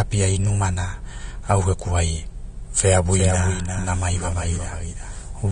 piai numana au geku ai, veavuina, nama iwa vagina